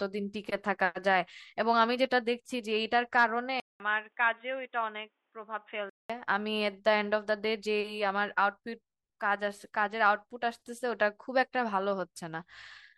কতদিন টিকে থাকা যায় এবং আমি যেটা দেখছি যে এটার কারণে আমার কাজেও এটা অনেক প্রভাব ফেলছে আমি at the end of the day যেই আমার কাজ আস কাজের আউটপুট আসতেছে ওটা খুব একটা ভালো হচ্ছে না